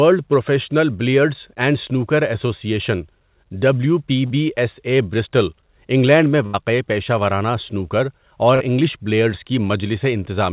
world professional billiards and snooker association W P B S A Bristol, England میں واقع پیشہ ورانہ snooker اور انگلش بلیئرڈز کی مجلس انتظامیہ